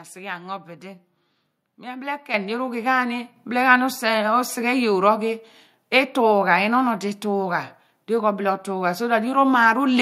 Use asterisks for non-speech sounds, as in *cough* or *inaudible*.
asighe ango bidi mi abile inhen yoor ughi ghaani bile ghaani *unintelligible* usighe iyoor oghi iitugha inon odo iitugha di yoor ko bile otugha so that yoor amaa